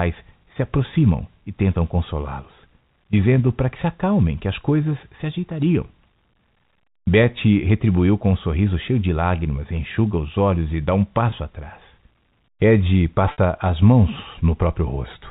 pais, se aproximam e tentam consolá-los dizendo para que se acalmem, que as coisas se ajeitariam. Betty retribuiu com um sorriso cheio de lágrimas, enxuga os olhos e dá um passo atrás. Ed passa as mãos no próprio rosto.